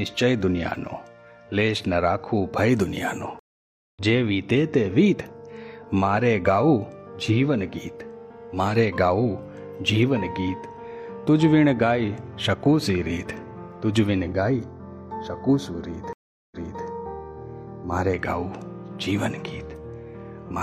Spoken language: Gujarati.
નિશ્ચય દુનિયાનો લેશ ન રાખવું ભય દુનિયાનો જે વીતે તે વીત મારે ગાવું જીવન ગીત મારે ગાવું જીવન ગીત તુજવીણ ગાઈ શકું સી રીત તુજવીણ ગાઈ શકું શું રીત મારે ગાવું જીવન ગીત